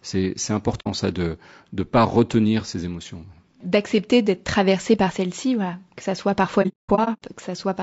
c'est important ça de ne pas retenir ses émotions. D'accepter d'être traversé par celle-ci, voilà. que ça soit parfois l'espoir, que ça soit